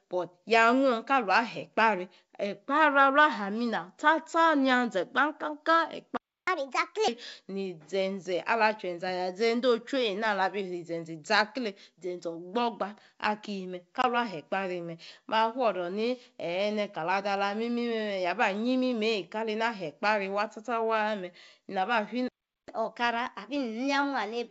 But guun ka lung a' he ekpari. Ekpari alung a'ha me ina tcha tcha ni yanzae gbang kang kang ekpari izaklei nini zeze ali achuen ze ayazi eindotchuei eina ala bi sri inzeze izaklei inzenze ogbo gba akiyi me ka lung a he ekpari me maa fuodor nii eyi ene kali ada ala mi mme me yabaa anyi mimei kali eini a he ekpari wa cha cha waa me na baa fii okara abi niamua heiba